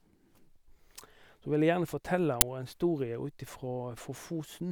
Så vil jeg gjerne fortelle o en storie ut ifra fra Fosen.